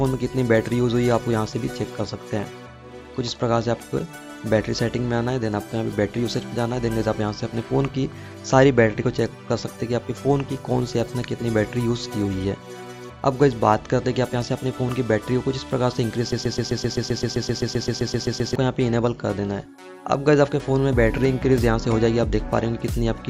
phone में कितनी battery use हुई आप यहाँ से भी चेक कर सकते हैं कुछ तो इस प्रकार से आपको बैटरी सेटिंग में आना है देन आपको यहाँ पे बैटरी यूसेज पर जाना है देन आप यहाँ से अपने फ़ोन की सारी बैटरी को चेक कर सकते हैं कि आपके फ़ोन की कौन सी आपने कितनी बैटरी यूज़ की हुई है अब गई बात करते हैं कि आप यहाँ से अपने फ़ोन की बैटरी को कुछ इस प्रकार से इंक्रीज़ आपको यहाँ पे इनेबल कर देना है अब गैज़ आपके फ़ोन में बैटरी इंक्रीज़ यहाँ से हो जाएगी आप देख पा रहे होंगे कितनी आपकी